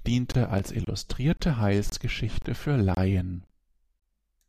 diente als illustrierte Heilsgeschichte für Laien.